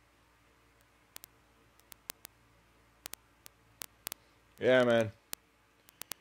Yeah, man.